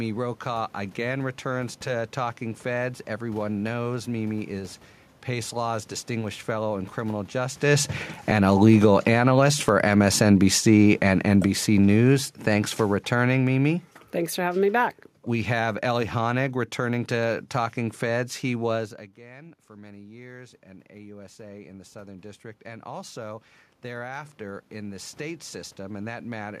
Rocah again returns to Talking Feds. Everyone knows Mimi is Pace Law's Distinguished Fellow in Criminal Justice and a legal analyst for MSNBC and NBC News. Thanks for returning, Mimi. Thanks for having me back. We have Elie Honig returning to Talking Feds. He was again for many years an AUSA in the Southern District and also thereafter in the state system, and that matter